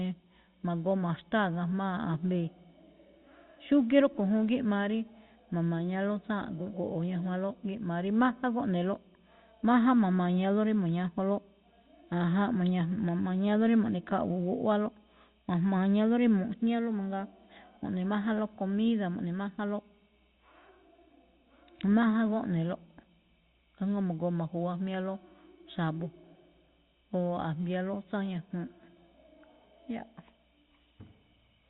ma̱goo ma̱xtáa̱ ga̱jmáa̱ a̱jmbee̱. Xúgíí rúꞌkho̱ juun gíꞌmaa rí ma̱ma̱ñaló tsáanꞌ go̱ꞌo̱ ñajwanló, gímaa rí máján góꞌne̱lóꞌ, máján ma̱ma̱ñaló rí mu̱ñajunlóꞌ, ajánꞌ. Ma̱ñajun- ma̱mañaló rí mo̱ꞌnekhaꞌwu̱u guꞌwálóꞌ, ma̱ma̱ñaló rí mu̱jñáló mangaa, mo̱ꞌne̱májánlóꞌ comida, mo̱ꞌnemájánlóꞌ, máján góꞌne̱lóꞌ, kajngó ma̱goo ma̱juwa jmiáló xa̱bo̱, o a̱jmbialó, tsáa ñajuu̱n.